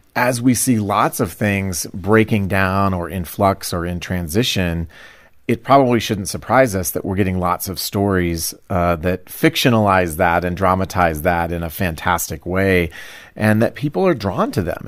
as we see lots of things breaking down or in flux or in transition, it probably shouldn't surprise us that we're getting lots of stories uh, that fictionalize that and dramatize that in a fantastic way, and that people are drawn to them.